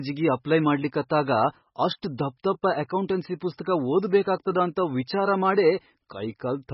apply ಮಾಡ್ಲಿಕತ್ತಾಗ ಅಷ್ಟ್ ಧಪ್ಧಪ್ಪ ಅಕೌಂಟನ್ಸಿ ಪುಸ್ತಕಾ ಓದ್ಬೇಕಾಗ್ತದ ಅಂತ ವಿಚಾರ ಮಾಡೇ ಕೈಕಾಲ್